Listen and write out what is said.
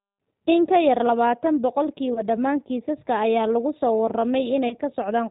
In ka yar labatan boqolkiiba dhammaan kiisaska ayaa lagu soo warramey inay ka socdaan